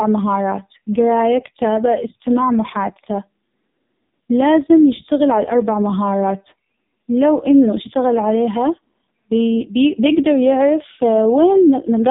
مهارات قراية كتابة إستماع محادثة ،لازم يشتغل عالأربع مهارات ، لو أنه اشتغل عليها بي بيقدر يعرف وين نقاط